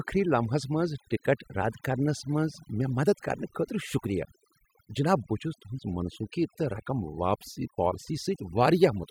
ٲخٕری لمحس منٛز ٹکٹ رد کرنس منٛز مےٚ مدد کرنہٕ خٲطرٕ شکریہ، جناب، بہٕ چھس تہنٛز منسوخی تہٕ رقم واپسی ہنٛز پالیسی سۭتۍ واریاہ